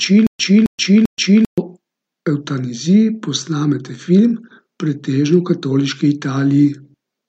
odločili, o evtanaziji posnamete film v pretežno katoliški Italiji?